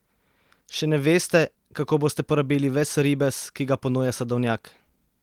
Še ne veste, kako boste porabili ves ribez, ki ga ponuja sadovnjak?